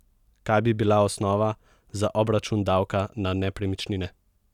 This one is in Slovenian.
Kaj bi bila osnova za obračun davka na nepremičnine?